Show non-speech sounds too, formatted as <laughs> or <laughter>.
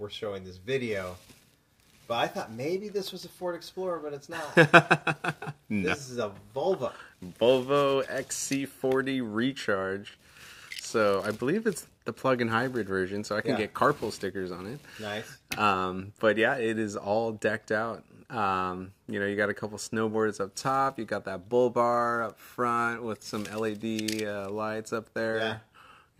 we're showing this video. But I thought maybe this was a Ford Explorer, but it's not. <laughs> no. This is a Volvo. Volvo XC40 Recharge. So I believe it's the plug-in hybrid version, so I can yeah. get carpool stickers on it. Nice. Um, but yeah, it is all decked out. Um, you know, you got a couple snowboards up top. You got that bull bar up front with some LED uh, lights up there. Yeah.